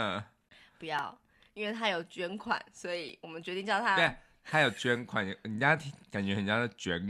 嗯，不要，因为他有捐款，所以我们决定叫他。对，他有捐款，人家感觉人家在捐